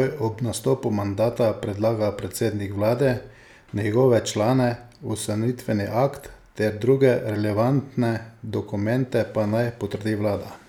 ob nastopu mandata predlaga predsednik vlade, njegove člane, ustanovitveni akt ter druge relevantne dokumente pa naj potrdi vlada.